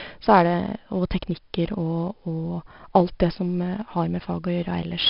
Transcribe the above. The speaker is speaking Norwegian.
Så er det òg teknikker og og alt det som har med faget å gjøre ellers.